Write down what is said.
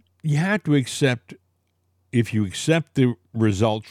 You have to accept, if you accept the results from